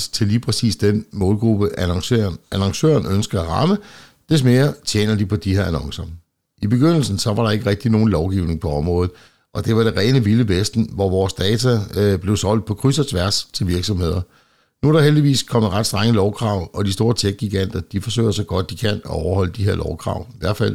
til lige præcis den målgruppe, annoncøren, annoncøren ønsker at ramme, des mere tjener de på de her annoncer. I begyndelsen så var der ikke rigtig nogen lovgivning på området, og det var det rene vilde vesten, hvor vores data øh, blev solgt på kryds og tværs til virksomheder. Nu er der heldigvis kommet ret strenge lovkrav, og de store tech-giganter de forsøger så godt de kan at overholde de her lovkrav, i hvert fald